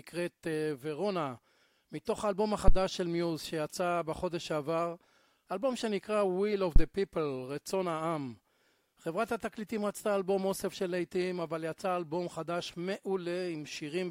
שנקראת אה, ורונה, מתוך האלבום החדש של מיוז שיצא בחודש שעבר, אלבום שנקרא Will of the People, רצון העם. חברת התקליטים רצתה אלבום אוסף של להיטים, אבל יצא אלבום חדש מעולה עם שירים